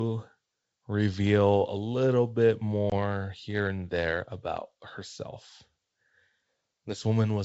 reveal a little bit more here and there about herself. This woman was